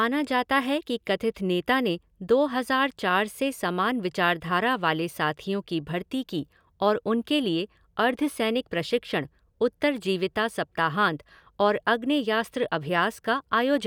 माना जाता है कि कथित नेता ने दो हज़ार चार से समान विचारधारा वाले साथियों की भर्ती की और उनके लिए अर्धसैनिक प्रशिक्षण, उत्तरजीविता सप्ताहांत और आग्नेयास्त्र अभ्यास का आयोजन